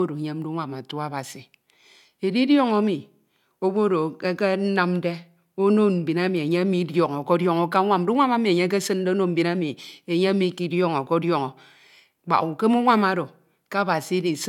oro enyemde unwam otu Abasi, edidiọñ emi owu oro akanamde ono mbin emi enye midiọñọkediọñọ akanwamde, unwam emi enye ekesinde ono mbin emi enye mikediọñọkediọñọ, kpak ukem unwam oro ke Abasi ida isin